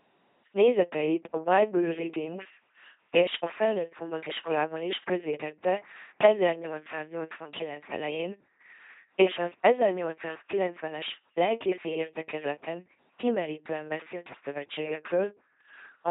Nézeteit a Bible Readings és a felnőtt szombatiskolában is közzétette 1889 elején, és az 1890-es lelkészi értekezleten kimerítően beszélt a szövetségekről,